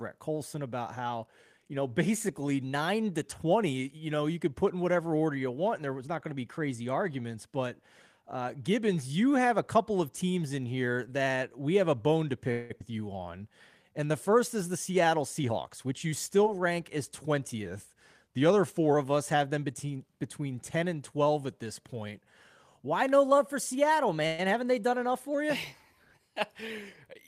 Brett Colson, about how you know, basically nine to 20. You know, you could put in whatever order you want, and there was not going to be crazy arguments. But uh, Gibbons, you have a couple of teams in here that we have a bone to pick with you on. And the first is the Seattle Seahawks, which you still rank as 20th. The other four of us have them between, between 10 and 12 at this point. Why no love for Seattle, man? Haven't they done enough for you?